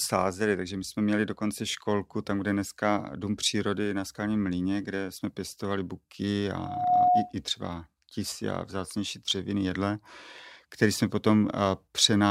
sázeli, takže my jsme měli dokonce školku, tam, kde dneska Dům přírody na Skálním mlíně, kde jsme pěstovali buky a, a i, i třeba tisy a vzácnější dřeviny, jedle který jsme potom